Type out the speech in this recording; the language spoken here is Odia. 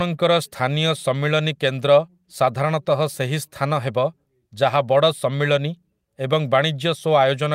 ଆପଣଙ୍କର ସ୍ଥାନୀୟ ସମ୍ମିଳନୀ କେନ୍ଦ୍ର ସାଧାରଣତଃ ସେହି ସ୍ଥାନ ହେବ ଯାହା ବଡ଼ ସମ୍ମିଳନୀ ଏବଂ ବାଣିଜ୍ୟ ଶୋ ଆୟୋଜନ